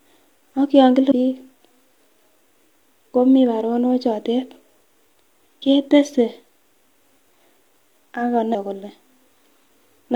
ak yon biik komii baronochotet ketese akonai kole